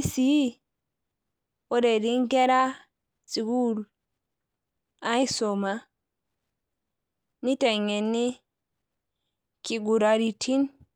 sii ore etii inkera sukul aisuma, niteng'eni inkiguratin